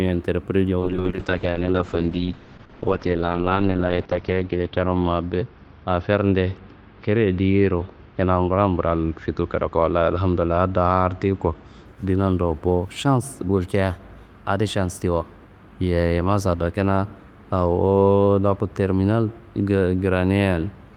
entriprisni woli woli taki ani la fandiyi. Wote lan lanni laye taki wote akedo coron ma afernde kiriye diyeiro kina nguron bral fituwu kirako. Wallayi Alhamdullayi ado a ardiyiko dinan dowo bo. Šans gulca, adi šans tiwo, yiye masallo kina awo laku terminal g- giraneiyan